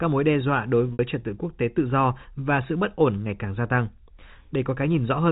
các mối đe dọa đối với trật tự quốc tế tự do và sự bất ổn ngày càng gia tăng. Để có cái nhìn rõ hơn